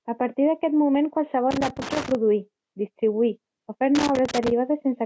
A partir d'aquest moment, qualsevol la pot reproduir, distribuir o fer-ne obres derivades sense